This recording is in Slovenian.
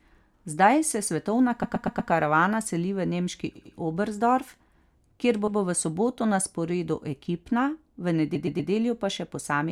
Zdaj se svetovna karavana seli v nemški Oberstdorf, kjer bo v soboto na sporedu ekipna, v nedeljo pa še posamična